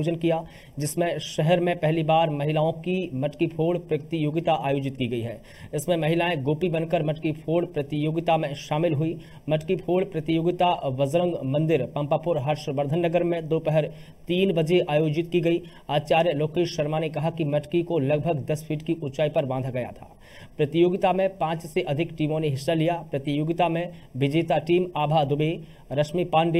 आयोजन किया जिसमें शहर में पहली बार महिलाओं की मटकी फोड़ प्रतियोगिता आयोजित की गई है इसमें महिलाएं गोपी बनकर मटकी फोड़ प्रतियोगिता में शामिल हुई मटकी फोड़ प्रतियोगिता बजरंग मंदिर पंपापुर हर्षवर्धन नगर में दोपहर तीन बजे आयोजित की गई आचार्य लोकेश शर्मा ने कहा कि मटकी को लगभग दस फीट की ऊंचाई पर बांधा गया था प्रतियोगिता में पांच से अधिक टीमों ने हिस्सा लिया प्रतियोगिता में विजेता टीम आभा दुबे रश्मि पांडे